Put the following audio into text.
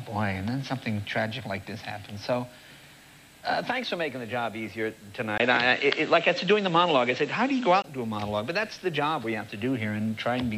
boy, and then something tragic like this happens. So, uh, thanks for making the job easier tonight. I, it, it, like I said, doing the monologue, I said, how do you go out and do a monologue? But that's the job we have to do here and try and be